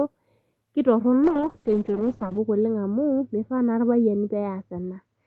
,kitorono tenchoto sapuk oleng ,amu mifaa naa irpayiani peas ena